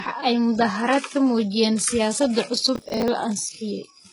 Waxa ay mudaaharaad ka muujiyeen siyaasadda cusub ee la ansixiyay.